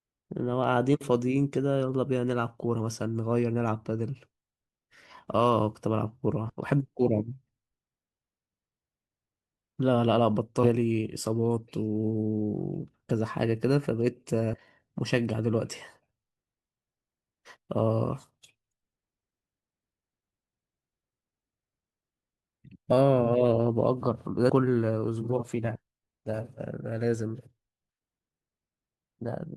انا قاعدين فاضيين كده يلا بينا نلعب كوره مثلا نغير نلعب بادل اه كنت بلعب كوره بحب الكوره لا لا لا بطلت جالي اصابات وكذا حاجه كده فبقيت آه، مشجع دلوقتي اه اه اه آه، بأجر لازم كل اسبوع في لعب ده, ده, ده لازم ده, ده